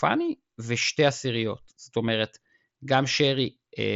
פאני ושתי עשיריות זאת אומרת גם שרי אה,